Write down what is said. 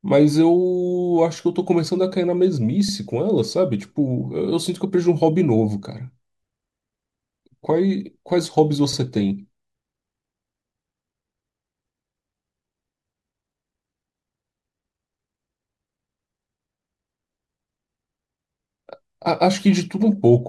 mas eu acho que eu tô começando a cair na mesmice com ela, sabe? Tipo, eu, eu sinto que eu perdi um hobby novo, cara. Quais, quais hobbies você tem? A- acho que de tudo um pouco,